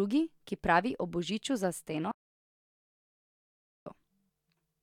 drugi, ki pravi O božiču za steno, pečjo.